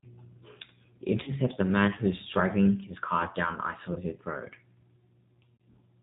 It intercepts a man who's driving his car down an isolated road.